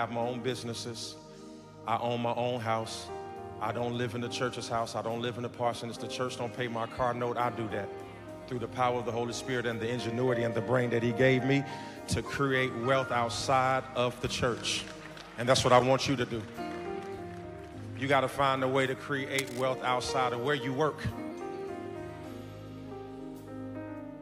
have my own businesses. I own my own house. I don't live in the church's house. I don't live in the parsonage. The church don't pay my car note. I do that through the power of the Holy Spirit and the ingenuity and the brain that He gave me to create wealth outside of the church. And that's what I want you to do. You got to find a way to create wealth outside of where you work.